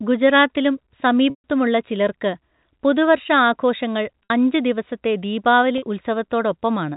ഗുജറാത്തിലും സമീപത്തുമുള്ള ചിലർക്ക്, പുതുവർഷ ആഘോഷങ്ങൾ അഞ്ച് ദിവസത്തെ ദീപാവലി ഉത്സവത്തോടൊപ്പമാണ്.